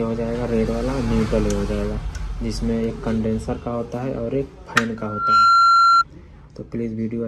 हो जाएगा रेड वाला न्यूट्रल ये हो जाएगा जिसमें एक कंडेंसर का होता है और एक फैन का होता है तो प्लीज़ वीडियो